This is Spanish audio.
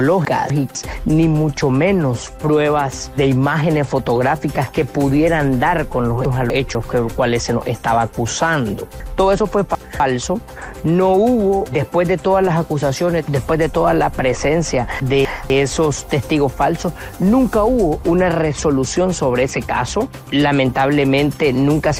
biológicas, ni mucho menos pruebas de imágenes fotográficas que pudieran dar con los hechos a los cuales se nos estaba acusando. Todo eso fue falso. No hubo, después de todas las acusaciones, después de toda la presencia de esos testigos falsos, nunca hubo una resolución sobre ese caso. Lamentablemente nunca se